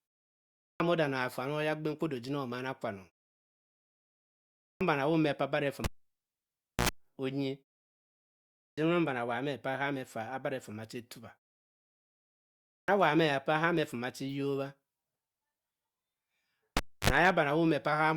moh ode anong affa mor oyagbin kwo ode ojinong omama kwamong pamnong bami awop m-e pa abiri effa onyi, ajinong bani awop me pa ham effa, pa abiri effaa ma cha etuwa, awowa me pa aham effaa ma cha iyobba, anong eya bani awop me pa aham